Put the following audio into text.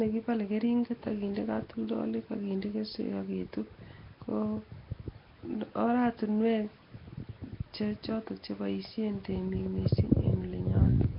konekibolei keringet akinde katoldolik akinde kerichek aketub ko oret notok nenaat missing eng